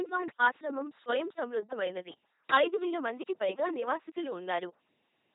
ఆనంద్వాన్ ఆశ్రమం స్వయం సమృద్ధమైనది, ఐదువేల మందికి పైగా నివాసితులు ఉన్నారు.